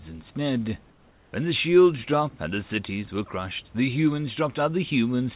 instead. When the shields dropped and the cities were crushed, the humans dropped other humans